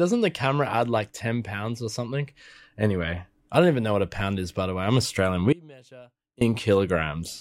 Doesn't the camera add like 10 pounds or something? Anyway, I don't even know what a pound is, by the way. I'm Australian. We in kilograms,